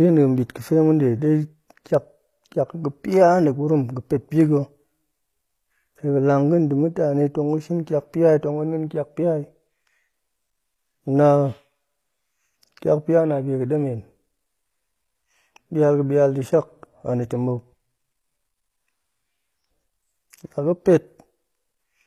labinɗinbitga̱fema̱nɗe dei, ƙiak, ƙiak ga̱ ga̱pia nda̱ gurum ga̱pet bi ga̱ ga̱langa̱ nda̱ mutane tong ga̱shin ƙiak pia yi tong ga̱ninkiakpia yi-ga̱na, kiakpia na̱ a bi ga̱ɗemen, ɓialga̱ɓial ɓialga̱ɓial nda̱shak anita̱mou laga̱pet,